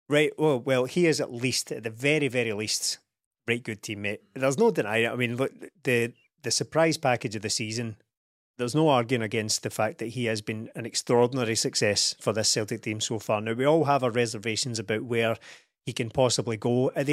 Right. Well, oh, well, he is at least, at the very, very least, right good teammate. There's no denying it. I mean, look, the the surprise package of the season. There's no arguing against the fact that he has been an extraordinary success for this Celtic team so far. Now we all have our reservations about where he can possibly go. At the